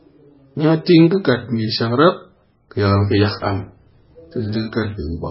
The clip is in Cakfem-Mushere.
naa ting kɨ kat bi shang rap yakal yak am ti ka nji ka kat pe vwang